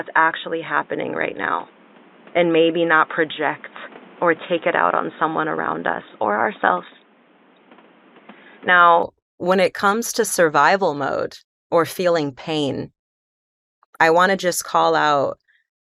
actually happening right now and maybe not project or take it out on someone around us or ourselves. Now, when it comes to survival mode or feeling pain, I want to just call out